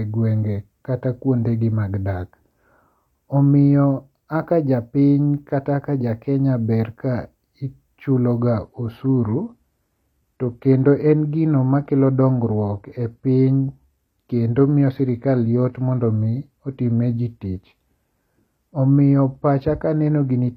e gwenge kata kuonde gi mag dak. Omiyo kaka japiny kata kaka ja Kenya ber ka ichulo ga ushuru. To kendo en gino makelo dongruok e piny. Kendo miyo sirkal yot mondo mi otim ne ji tich. Omiyo pacha kaneno gini